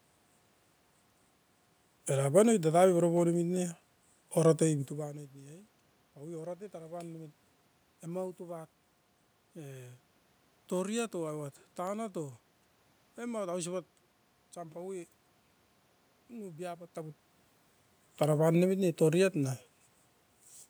era panoit era biporo mit ne oratoi bituban oit ni ai, paui oratet tarapan niomit emaut oubat e toriato ai uat tanat o. Emat ausopat tsam paui imobiapat tabut toraban oubit ne toriat na,